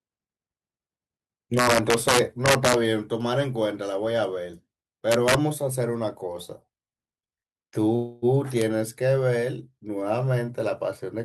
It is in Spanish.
No, entonces, no, está bien, tomar en cuenta, la voy a ver, pero vamos a hacer una cosa. Tú tienes que ver nuevamente La Pasión de